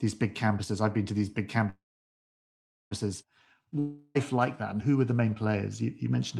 these big campuses i've been to these big campuses what life like that and who were the main players you, you mentioned